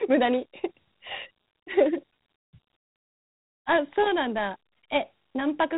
無駄にあそうなんだえ何泊